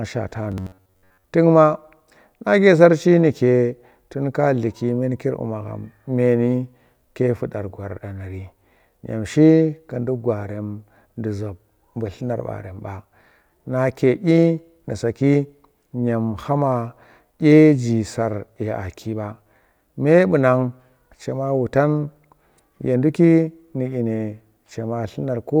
shwata nu tuk ma nake sarchi nuke tun ka dliki munkir bu magham meni ke fudar gwar danari dyem shi ku nduk gwarem nu zap bu dlunar barem ba nake dyini saki dyem khama dye jii sar ye aaki ba me bu nang chema wuten ye nduki nu dyine chema wuten ko ye nduki nu dyine chema dlunar ku